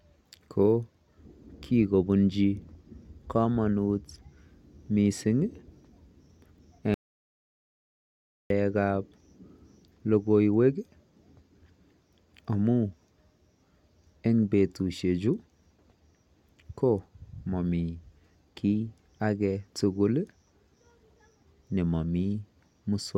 ko kikobunjii kamanut missing ii ngalek ab logoiywek ii amuun eng betusiek chuu komamii kiy age tugul ii nemamiiten